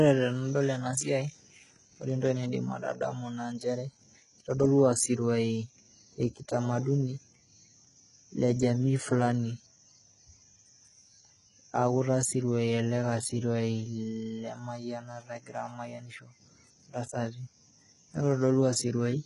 tenadol ena siai naa ore entoki naidim atadamu naa nchere kitodolu aa siruai le kitamaduni le jamii fulani. Niaku taa isirua lemayianata egirai aamayianisho ntasati. Niaku itodolua isiruai